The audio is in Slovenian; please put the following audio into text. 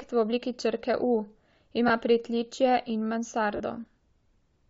v obliki črke U ima pritličje in mansardo.